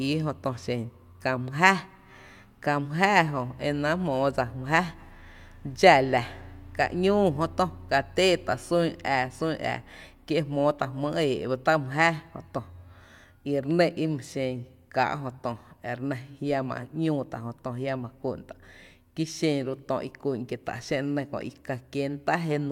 ii jö tö xen kää mý jáaá, kää mý jáaá jö e náá’ jmóó dsa, dxa la ka ‘ñúú jö tö, ka tee tá’ sún ää, sún ää kí e jmóó tá’ jmýý’ e éé’ ba tá’ mý jáaá, jötu i re nɇ i ma xen káá’ jö tö re nɇ jia má’ ‘ñúú tá’ jö Tö, jiama’ kú’n tá kí xen ru’ kié’ jö tö i kú’n tá’ xé’n re nɇ ka kien tá’ jenuu